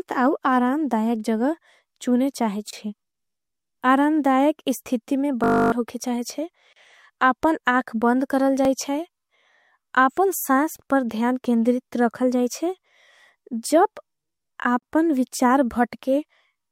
आउ आरामदायक जग चूने चाहेचे। आरामदायक इस्थिति में होके चाहेचे आपन आख बंद। करल जाईचे आपन सांस पर ध्यान केंदरित रखल जाईचे जब। आपन विचार भटके